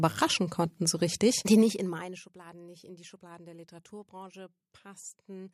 überraschen konnten, so richtig. Die nicht in meine Schubladen, nicht in die Schubladen der Literaturbranche passten